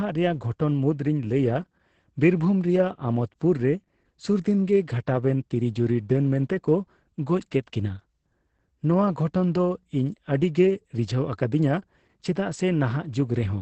ᱱᱟᱦᱟᱜ ᱨᱮᱭᱟᱜ ᱜᱷᱚᱴᱚᱱ ᱢᱩᱫ ᱨᱤᱧ ᱞᱟᱹᱭᱟ ᱵᱤᱨᱵᱷᱩᱢ ᱨᱮᱭᱟᱜ ᱟᱢᱳᱫᱯᱩᱨ ᱨᱮ ᱥᱩᱨ ᱫᱤᱱ ᱜᱮ ᱜᱷᱚᱴᱟᱣᱮᱱ ᱛᱤᱨᱤ ᱡᱩᱨᱤ ᱰᱟᱹᱱ ᱢᱮᱱᱛᱮᱠᱚ ᱜᱚᱡ ᱠᱮᱫ ᱠᱤᱱ᱾ ᱱᱚᱣᱟ ᱜᱷᱚᱴᱚᱱ ᱫᱚ ᱤᱧ ᱟᱹᱰᱤ ᱜᱮ ᱨᱤᱡᱷᱟᱹᱣ ᱟᱠᱚᱫᱤᱧᱟᱹ᱾ ᱪᱮᱫᱟᱜ ᱥᱮ ᱱᱟᱦᱟᱜ ᱡᱩᱜᱽ ᱨᱮᱦᱚᱸ